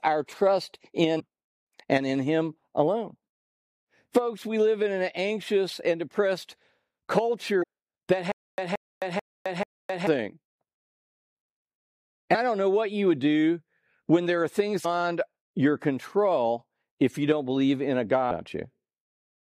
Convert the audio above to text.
our trust in and in Him alone. Folks, we live in an anxious and depressed culture that anything. And I don't know what you would do when there are things beyond your control if you don't believe in a God about you.